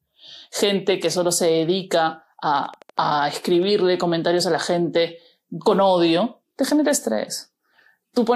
Gente que solo se dedica a, escribirle comentarios a la gente con odio, te genera estrés. Tú